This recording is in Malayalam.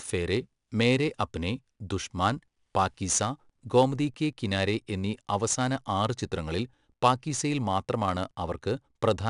ഫേരേ, മേരേ അപ്നേ, ദുഷ്മാൻ, പാകീസ, ഗോമതി കെ കിനാരെ എന്നീ അവസാന ആറ് ചിത്രങ്ങളിൽ പാകീസയിൽ മാത്രമാണ് അവർക്ക് പ്രധാന